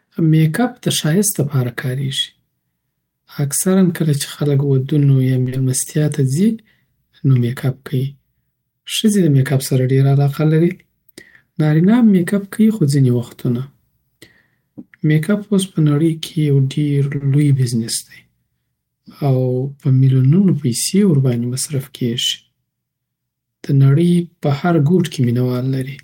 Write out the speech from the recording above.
میک آپ د ښایست دپاره کاریږی اکثرآ کله چی خلک ودونو او یا میلمستیا ته ځی نو میک آپ کوی ښځی د میک آپ سره ډیره علاقه لری نارینه هم میک آپ کویی خو ځینی وختونه میک آپ اوس په نړی کی یو ډیره لوی بزنس دی او په میلیونونو پیسی ورباندی مصرف کیږی دنړی په هر ګوټ کی مینه وال لری